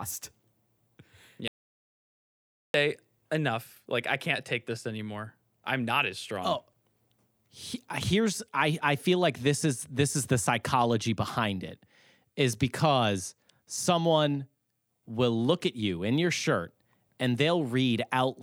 Yeah. say, enough. Like, I can't take this anymore. I'm not as strong. Oh. Uh, here's I, I feel like this is this is the psychology behind it is because someone will look at you in your shirt and they'll read out